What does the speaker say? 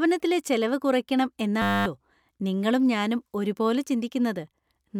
ചെലവ് കുറയ്ക്കണം എന്നാണല്ലോ നിങ്ങളും ഞാനും ഒരുപോലെ ചിന്തിക്കുന്നത്.